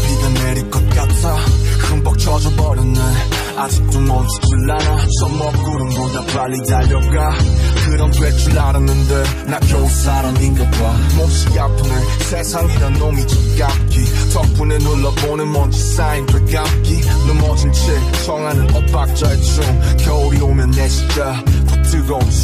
아직도 멈추질 않아 저 먹구름보다 빨리 달려가 그럼 될 줄 알았는데 나 겨우 사람인가 봐 몹시 아픔을 세상이란 놈이 지갑기 덕분에 눌러보는 먼지 쌓인 불감기 넘어진 채 청하는 엇박자의 춤 겨울이 오면 내 시가 더 뜨거워